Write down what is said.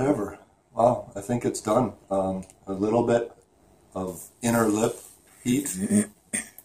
whatever. Wow, I think it's done. Um, a little bit of inner lip heat